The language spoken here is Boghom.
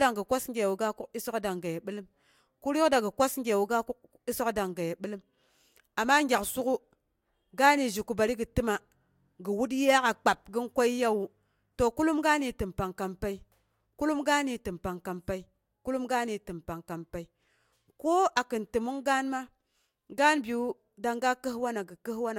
dang gi kwas gyewu, ga kuk isok dang-gaye bilom, kurii yuk dang gi kwas gyewu, ga kuk isok dang-gaye bilom, amma gyak suku, ga de zhe ko bari gi təma gi wat yiyaak'a kpab gin kwayiiyawe pang kampəi, kulum gade təm pang kampəi, kullum gade tɓm pang kampəi. Ko akin təmong gaan ma, ga biwu, dangnga kəos wana, gi kəos wana,